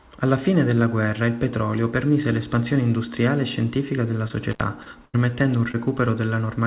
Alla fine della guerra il petrolio permise l'espansione industriale e scientifica della società permettendo un recupero della normalità